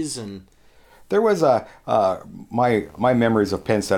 and. There was a uh, my my memories of Penn Central.